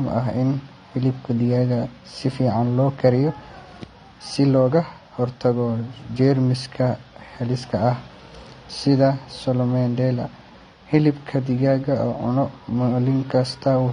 ah in hilibka digaaga si fiican loo kariyo si looga hortago jeermisyo halis ah sida salmonella. Hilibka digaaga la cuno maalin kasta